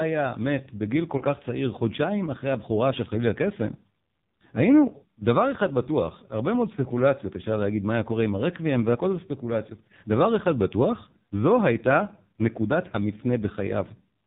היה מת בגיל כל כך צעיר, חודשיים אחרי הבכורה של חלילה קסם, היינו, דבר אחד בטוח, הרבה מאוד ספקולציות, אפשר להגיד מה היה קורה עם הרקוויאם והכל זה ספקולציות. דבר אחד בטוח, זו הייתה נקודת המפנה בחייו,